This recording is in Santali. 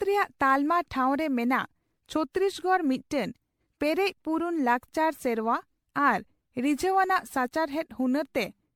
ᱨᱮᱭᱟᱜ ᱛᱟᱞᱢᱟ ᱴᱷᱟᱣ ᱨᱮ ᱢᱮᱱᱟᱜ ᱪᱷᱚᱛᱛᱤᱥᱜᱚᱲ ᱢᱤᱫᱴᱮᱱ ᱯᱮᱨᱮᱪᱼᱯᱩᱨᱩᱱ ᱞᱟᱠᱪᱟᱨ ᱥᱮᱨᱣᱟ ᱟᱨ ᱨᱤᱡᱷᱟᱹᱣᱟᱱᱟᱜ ᱥᱟᱪᱟᱨᱦᱮᱫ ᱦᱩᱱᱟᱹᱨ ᱛᱮ